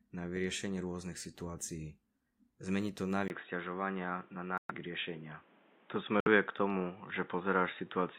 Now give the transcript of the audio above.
na vyriešenie rôznych situácií. Zmení to návyk sťažovania na návyk riešenia. To smeruje k tomu, že pozeráš situácii